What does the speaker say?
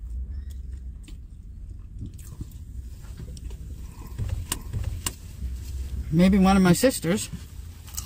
Maybe one of my sisters.